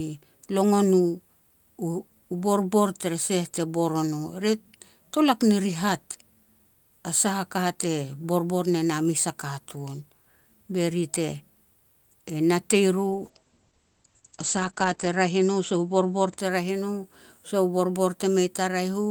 longon u-u borbor tere seh te bor o no, re tolak ni rihat a sah a ka te borbor ne na mes a katun, be ri te e natei ru a sah a ka te raeh e no, sah u borbor te raeh e no, sah borbor te mei ta raeh u,